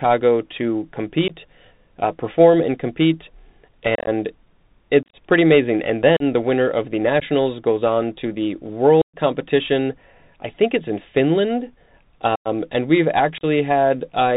Chicago to compete, uh, perform and compete, and it's pretty amazing. And then the winner of the nationals goes on to the world competition. I think it's in Finland. Um, and we've actually had, I